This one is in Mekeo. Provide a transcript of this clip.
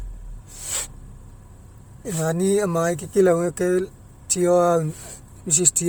egani amagai ke lau egae tsi ao lau mrs tsi